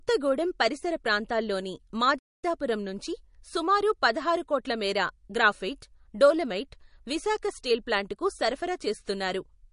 కొత్తగూడెం పరిసర ప్రాంతాల్లోని, మాధాపురం నుంచి, సుమారుపదహారు కోట్ల మేర, గ్రాఫైట్, డోలమైట్, విశాఖ స్టీల్ ప్లాంటుకు సరఫరా చేస్తున్నారు.